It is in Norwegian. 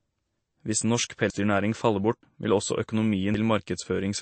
Hvis norsk pelsdyrnæring faller bort, vil også økonomien til markedsføring